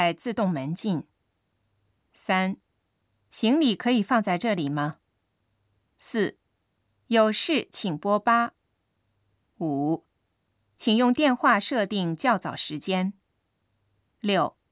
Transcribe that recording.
自动门禁。三，行李可以放在这里吗？四，有事请拨八。五，请用电话设定较早时间。六，